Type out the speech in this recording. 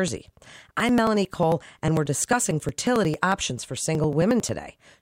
Jersey. I'm Melanie Cole, and we're discussing fertility options for single women today.